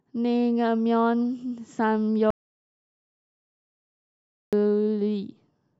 Naengmyeon Samgyeopsal Ratatouille